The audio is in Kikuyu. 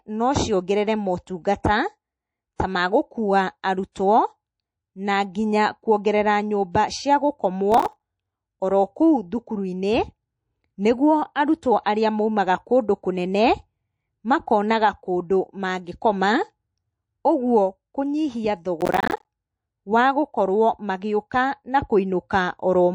no ciongerere motungata ta magũkua arutwo na nginya kuongerera nyũmba cia gũkomwo oro kũu thukuru-inĩ, nĩguo arutwo arĩa moimaga kũndũ kũnene makonaga kũndũ mangĩkoma. Ũguo kũnyihia thogora wa gũkorwo magĩũka na kũinũka oro